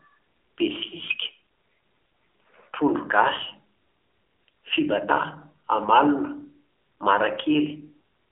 besisika, trondro gasy, fibata, amalona, marakely,